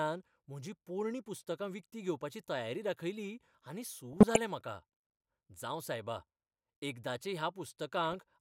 म्हजीं पोरणीं पुस्तकां विकतीं घेवपाची तयारी दाखयली आनी सू जालें म्हाका. जावं सायबा, एकदाचे ह्या पुस्तकांक